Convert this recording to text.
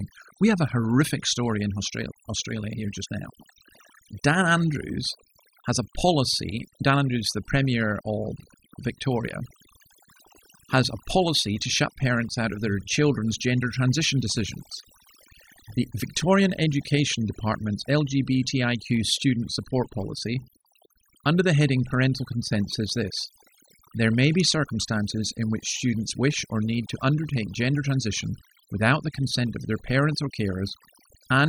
thing. We have a horrific story in Australia, Australia here just now. Dan Andrews has a policy, Dan Andrews, the Premier of Victoria, has a policy to shut parents out of their children's gender transition decisions the Victorian Education Department's LGBTIQ student support policy, under the heading Parental Consent, says this There may be circumstances in which students wish or need to undertake gender transition without the consent of their parents or carers and